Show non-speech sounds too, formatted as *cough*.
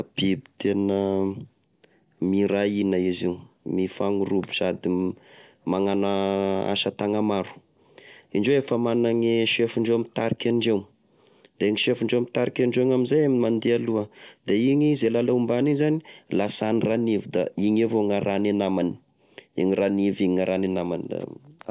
biby tena miray hina izy io, mifagnorobo sady magnano *hesitation* asa tagna maro, endreo efa magnane sefondreo mitarika andreo, da igny sefondreo mitarika andreo igny anzay no mandeha aloha, da igny zay lala ombany igny zany lasahany ranivy da igny evao gn'arahane namany, iny ranivy iny gn'arahine namany da,